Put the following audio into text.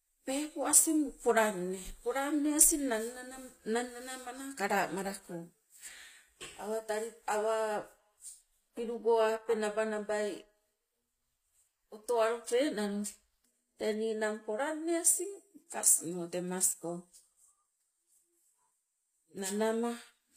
peepo asing polanne, polanne asing nanna nan nanamana kala malako awa tali pilugo ape nabanabai otowalupenalo tee ninang polanne asing kasno temasko nanama,